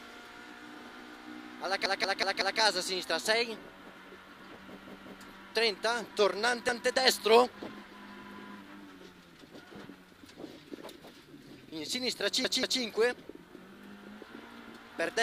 alla casa sinistra 6, 30, tornante destro, in sinistra 5, per